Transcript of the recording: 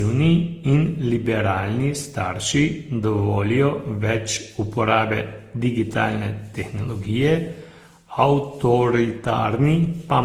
in liberalni starši dovolijo več uporabe digitalne tehnologije, avtoritarni pa